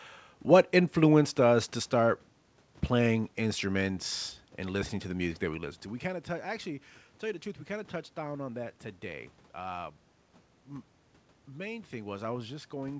what influenced us to start playing instruments and listening to the music that we listen to. We kind of t- actually tell you the truth, we kind of touched down on that today. Uh, main thing was I was just going